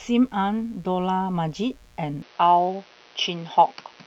Sim Ann Dollah Majid and Ow Chin Hock